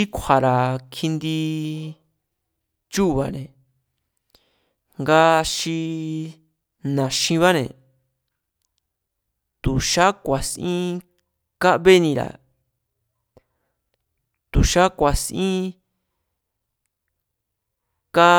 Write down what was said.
kju̱a̱ra̱ kjindi chúu̱ba̱ne̱ nga xii na-xinbáne̱ tu̱ xaá ku̱a̱sín kábénira̱, tu̱ xaá ku̱a̱sín